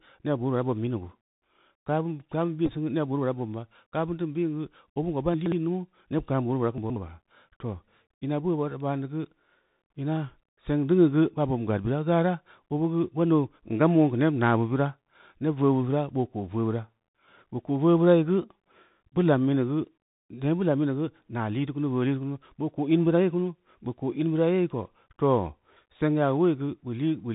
neba boonu reu bura bobm bini geu, kaa bin gbe’n singu neba boon reu bura bobn bini gu? Kam bin ni gbi’n geu abin ho bimna liin lumu, neb kam buru buro bom boba too ina beu bura bam neu geu, ina seng dungneu geu beun bpbun ged bira gara obu geu n yan nuong keu neb naa bu bura neb veu bee bira, boo ko’ veu bura, bu kel veu bee bira, boo ko’ veu bura bu kel veu birai, bou lam in neu geu nue bu lam ineu geu naa lii teu kunu veu lii teu kunu, boo ko in beura yoo kunu bu ko in bira yei ko, too seng gaa uleu’ī geu bu